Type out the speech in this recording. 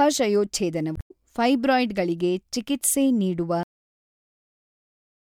ಗರ್ಭಾಶಯೋಚ್ಛೇದನವು ಫೈಬ್ರಾಯ್ಡ್‌ಗಳಿಗೆ ಚಿಕಿತ್ಸೆ ನೀಡುವ